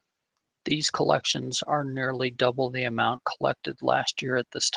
These collections are nearly double the amount collected last year at this